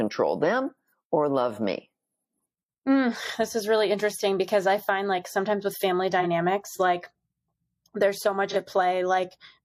control them or love me. Mm, this is really interesting because I find like sometimes with family dynamics, like there's so much at play like